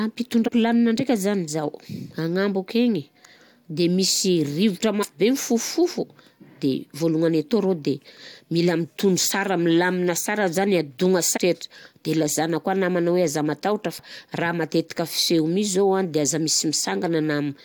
mpitondra rôplanina ndraika zany zaho, agnambo akegny de misy rivotra mifofofofo de vôlohany atao rô de mila mitondry sara, milamina sara, atogna eritreritra de ilazana koà ny namana hoe aza matahotra raha matetika fiseho mi zao an de aza misy misangana na